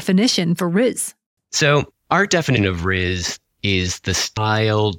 definition for "rizz"? So, our definition of "rizz" is the style,